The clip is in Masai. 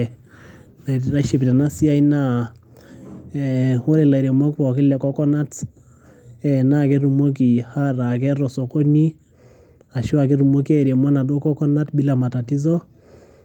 naitiship tena siai naa ee ore ilairemok pookin le coconut ee naa ketumoki ataa keeta osokoni ashu ketumoki airemo enaduo coconut bila matatizo,